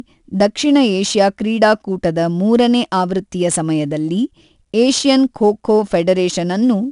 ದಕ್ಷಿಣ Asia ಕ್ರೀಡಾಕೂಟದ ೩ನೇ ಆವೃತ್ತಿಯ ಸಮಯದಲ್ಲಿ ಏಷ್ಯನ್ ಖೋ ಖೋ ಫೆಡರೇಶನ್ಅನ್ನು